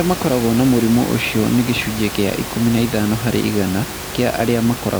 makoragwo na mũrimũ ũcio nĩ gĩcunjĩ kĩa 15 harĩ igana kĩa arĩa makoragwo